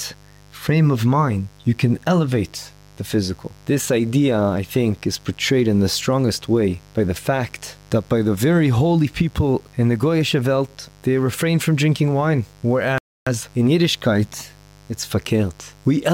frame of mind, you can elevate the physical. This idea, I think, is portrayed in the strongest way by the fact that by the very holy people in the Goyish Welt, they refrain from drinking wine, whereas in Yiddishkeit, it's verkehrt. We